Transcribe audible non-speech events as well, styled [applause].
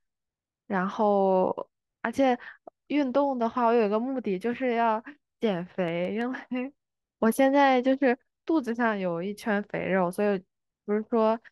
然后，而且运动的话，我有一个目的就是要减肥，因为 [laughs] 我现在就是肚子上有一圈肥肉，所以不是说